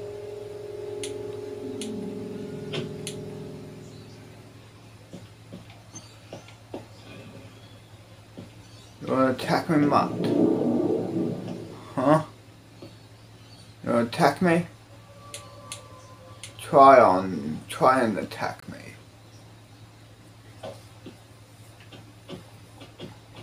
attack me, Matt. Huh? You wanna attack me? Try on, try and attack me.